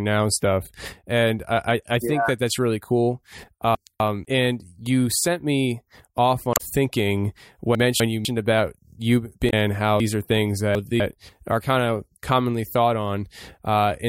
now and stuff and i i think yeah. that that's really cool um and you sent me off on thinking when you mentioned about you and how these are things that are kind of commonly thought on uh, in